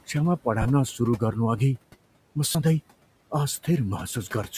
कक्षामा पढाउन सुरु गर्नुअघि म सधैँ अस्थिर महसुस गर्छु।